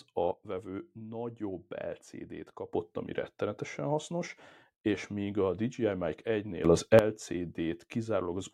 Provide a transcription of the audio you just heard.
a vevő nagyobb LCD-t kapott, ami rettenetesen hasznos, és míg a DJI Mic 1-nél az LCD-t kizárólag az